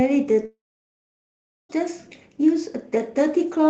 dirty just use a dirty cloth